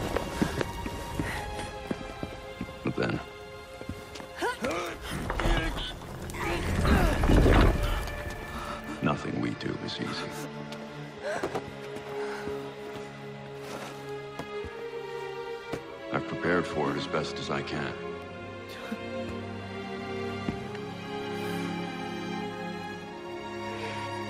I've prepared for it as best as I can.